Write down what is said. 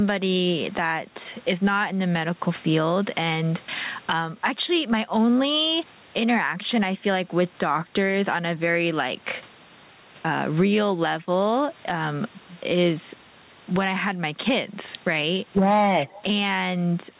somebody that is not in the medical field, and um, actually, my only interaction I feel like with doctors on a very like uh, real level um, is when I had my kids, right? Yes. And